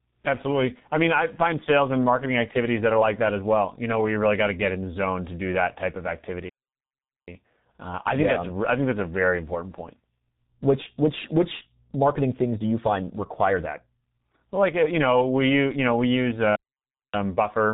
Absolutely. I mean, I find sales and marketing activities that are like that as well. You know, where you really got to get in the zone to do that type of activity. Uh, I think yeah. that's I think that's a very important point. Which which which marketing things do you find require that? Well, like uh, you know, we you know we use um, Buffer